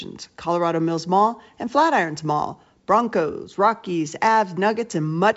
Colorado Mills Mall and Flatirons Mall, Broncos, Rockies, Avs, Nuggets, and much